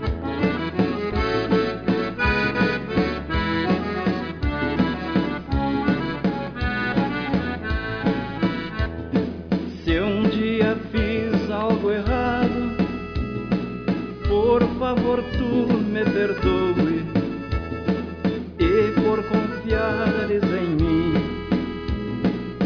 Se um dia fiz algo errado, por favor tu me perdoe e por confiares em mim,